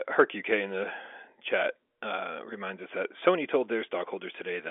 Herc UK in the chat uh, reminds us that Sony told their stockholders today that,